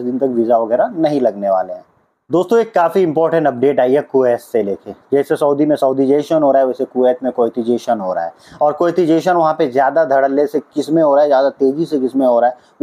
दिन तक वीज़ा वगैरह नहीं लगने वाला वाले हैं दोस्तों एक काफ़ी इंपॉर्टेंट अपडेट आई है कुवैत से लेके जैसे सऊदी में सऊदीजेशन हो रहा है वैसे कुवैत में कोयतीजेशन हो रहा है और कोयतीजेशन वहाँ पे ज़्यादा धड़ल्ले से किस में हो रहा है ज़्यादा तेज़ी से किस में हो रहा है